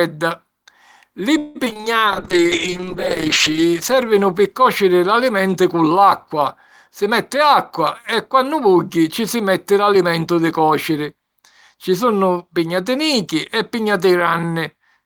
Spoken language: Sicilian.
padedda. Li pignati, inveci, sèrvinu pi còciri l'alimenti cu l'acqua. Si metti acqua e, quannu vugghi, si ci metti l'alimentu di còciri. Ci sunnu pignati nichi e pignati granni,